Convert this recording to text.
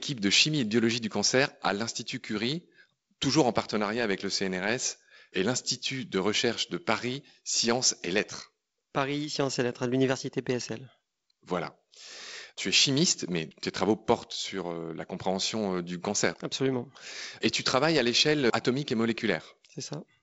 de chimie et de biologie du cancer à l'Institut Curie, toujours en partenariat avec le CNRS et l'Institut de recherche de Paris, Sciences et Lettres. Paris, Sciences et Lettres, à l'université PSL. Voilà. Tu es chimiste, mais tes travaux portent sur euh, la compréhension euh, du cancer. Absolument. Et tu travailles à l'échelle atomique et moléculaire. C'est ça.